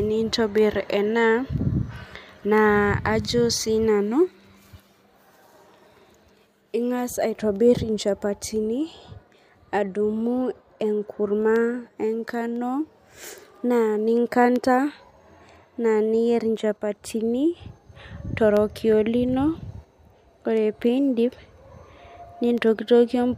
tenintobirr enaa, naa ajo sii nanu ingas aitobir inchapatini, adumu enkurumwa engano naa ninkanta, naa niyeer inchapatini to rokio lino, kore piindip nintokitokie